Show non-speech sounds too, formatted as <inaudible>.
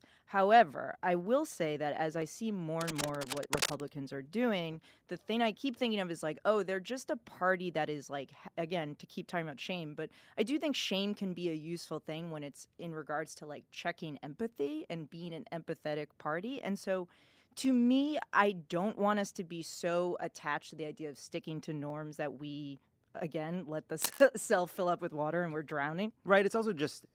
However, I will say that as I see more and more of what Republicans are doing, the thing I keep thinking of is like, oh, they're just a party that is like, again, to keep talking about shame, but I do think shame can be a useful thing when it's in regards to like checking empathy and being an empathetic party. And so, to me, I don't want us to be so attached to the idea of sticking to norms that we again let the <laughs> cell fill up with water and we're drowning. Right. It's also just